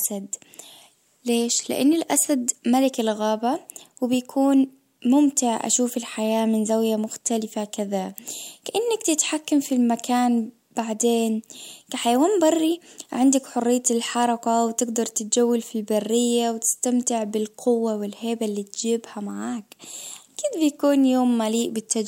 اسد ليش? لان الأسد ملك الغابة وبيكون ممتع أشوف الحياة من زاوية مختلفة كذا كأنك تتحكم في المكان بعدين كحيوان بري عندك حرية الحركة وتجدر تتجول في البرية وتستمتع بالقوة والهيبة اللي تجيبها معاك اكيد بيكون يوم مليء